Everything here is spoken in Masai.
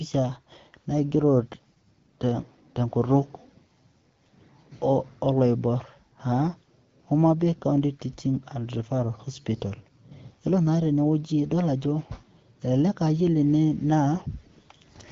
nakigero tenkutuk oloibor, ah Homabay county teaching and referral hospital. Yiolo naa tenewueji idol ajo elelek ah yiolo ene naa,